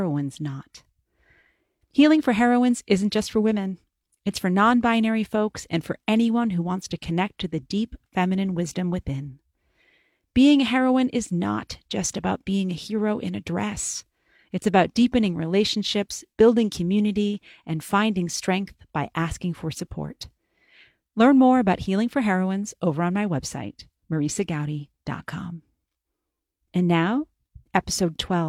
heroine's knot. Healing for heroines isn't just for women, it's for non binary folks and for anyone who wants to connect to the deep feminine wisdom within. Being a heroine is not just about being a hero in a dress. It's about deepening relationships, building community, and finding strength by asking for support. Learn more about Healing for Heroines over on my website, marisagoudy.com. And now, episode 12